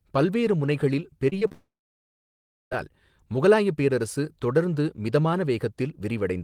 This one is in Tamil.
பல்வேறு முனைகளில் பெரிய வகித்ததால் முகலாயப் பேரரசு தொடர்ந்து மிதமான வேகத்தில் விரிவடைந்தது.